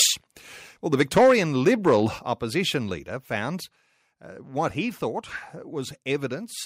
Well, the Victorian Liberal opposition leader found uh, what he thought was evidence